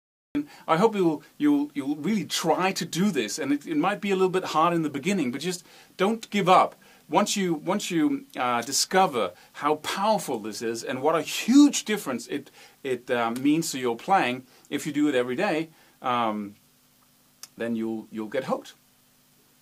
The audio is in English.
integration. I hope you'll, you'll, you'll really try to do this, and it, it might be a little bit hard in the beginning, but just don't give up once you once you uh, discover how powerful this is and what a huge difference it it uh, means to your playing if you do it every day. Um then you'll, you'll get hooked.